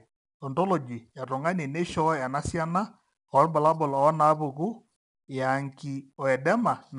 ontology etung'ani neishooyo enasiana oorbulabul onaapuku eangioedema